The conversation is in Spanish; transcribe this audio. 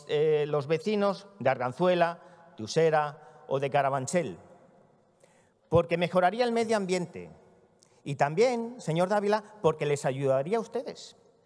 eh, los, vecinos de Arganzuela, de Usera o de Carabanchel, porque mejoraría el medio ambiente y también, señor Dávila, porque les ayudaría a ustedes.